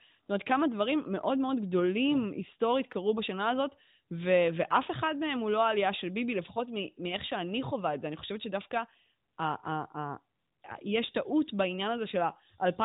זאת אומרת, כמה דברים מאוד מאוד גדולים כן. היסטורית קרו בשנה הזאת, ו- ואף אחד מהם הוא לא העלייה של ביבי, לפחות מ- מאיך שאני חווה את זה. אני חושבת שדווקא ה- ה- ה- ה- יש טעות בעניין הזה של ה-2009